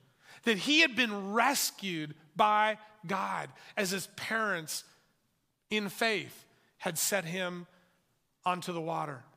that he had been rescued by God as his parents in faith had set him onto the water.